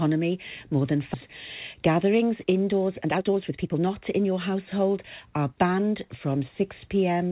economy more than Gatherings indoors and outdoors with people not in your household are banned from 6pm